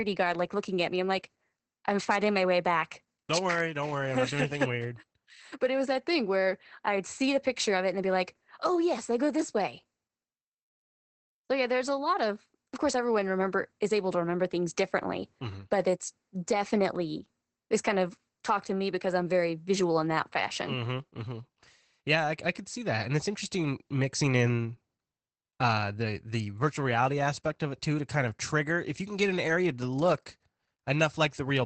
guard like looking at me. I'm like, I'm finding my way back. Don't worry, don't worry. I'm not doing anything weird. But it was that thing where I'd see the picture of it and they'd be like, Oh yes, I go this way. So yeah, there's a lot of of course everyone remember is able to remember things differently, mm-hmm. but it's definitely this kind of talk to me because I'm very visual in that fashion. Mm-hmm, mm-hmm. Yeah, I, I, could see that, and it's interesting mixing in uh, the the virtual reality aspect of it too to kind of trigger. If you can get an area to look enough like the real